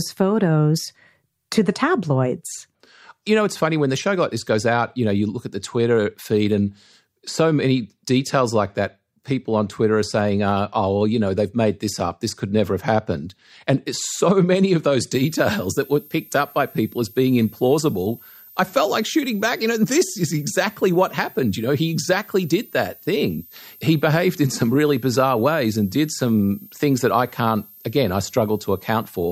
photos to the tabloids. You know, it's funny when the show got this goes out, you know, you look at the Twitter feed and so many details like that. People on Twitter are saying, uh, oh, well, you know, they've made this up. This could never have happened. And so many of those details that were picked up by people as being implausible I felt like shooting back. You know, this is exactly what happened. You know, he exactly did that thing. He behaved in some really bizarre ways and did some things that I can't, again, I struggle to account for.